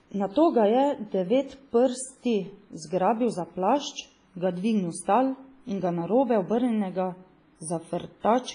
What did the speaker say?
Nato ga je Devetprsti zgrabil za plašč, ga dvignil s tal in ga narobe obrnjenega zafrtačil